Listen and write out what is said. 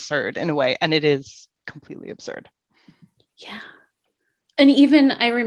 absurd in a way, and it is completely absurd. Yeah, and even I